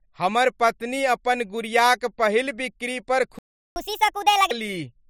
हमर पत्नी अपन गुड़ियाक पहिल बिक्री पर खुसीसँ कूदय लगलीह।